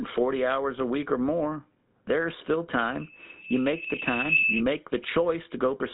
40 hours a week or more, there's still time. You make the time, you make the choice to go